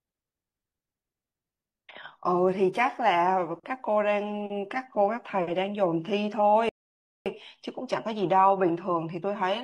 Ừ thì chắc là các cô đang các cô các thầy đang dồn thi thôi chứ cũng chẳng có gì đâu bình thường thì tôi thấy